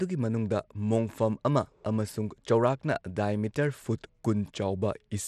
ꯑꯗꯨꯒꯤ ꯃꯅꯨꯡꯗ ꯃꯣꯡꯐꯝ ꯑꯃ ꯑꯃꯁꯨꯡ ꯆꯥꯎꯔꯥꯛꯅ ꯗꯥꯏꯃꯤꯇꯔ ꯐꯨꯠ ꯀꯨꯟ ꯆꯥꯎꯕ